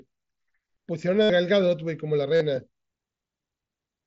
pusieron Gal Gadot, güey, como la reina.